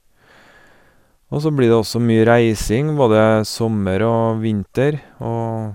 Og så blir det også mye reising, både sommer og vinter, og...